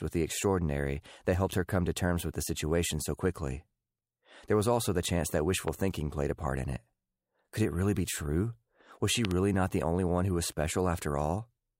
with the extraordinary that helped her come to terms with the situation so quickly. There was also the chance that wishful thinking played a part in it. Could it really be true? Was she really not the only one who was special after all?